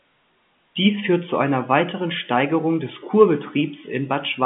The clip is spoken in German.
Dies führt zu einer weiteren Steigerung des Kurbetriebes in Bad